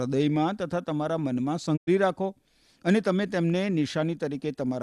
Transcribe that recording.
હૃદયમાં તથા તમારા મનમાં સંગ્રહી રાખો અને તમે તેમને નિશાની તરીકે તમારા